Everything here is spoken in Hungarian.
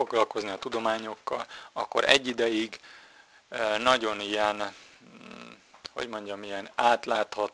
foglalkozni a tudományokkal, akkor egy ideig nagyon ilyen, mm, hogy mondjam, ilyen átlátható,